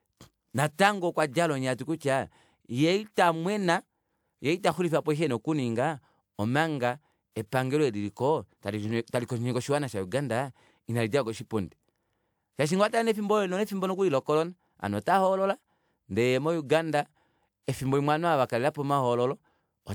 natango okwadjala onyati kutya yee itamwena yee itaxulifapo eshi ena okuninga omanga epangelo eli liliko talikolonyeke oshiwana sha uganda inalidjako koshipundi shaashi ngenge owatale nee efimbo olo nee efimbo nokuli lo colona ovanhu otaaholola ndee mo uganda efimbo limwe ovanhu ava kalelapo omahoololo